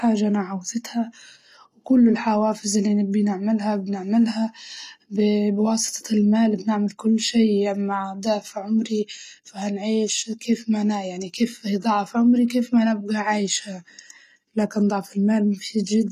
حاجة أنا عاوزتها وكل الحوافز اللي نبي نعملها بنعملها، ب- بواسطة المال بنعمل كل شي أما ضعف عمري فهنعيش كيف ما أنا يعني، كيف ضعف عمري كيف ما أنا أبقى عايشة لكن ضعف المال مفيد جداً